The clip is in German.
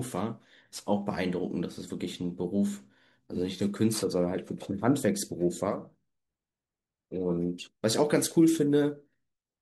war, ist auch beeindruckend, dass es wirklich ein Beruf, also nicht nur Künstler, sondern halt wirklich ein Handwerksberuf war. Und was ich auch ganz cool finde,